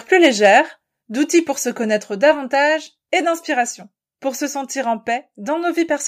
plus légère, d'outils pour se connaître davantage et d'inspiration pour se sentir en paix dans nos vies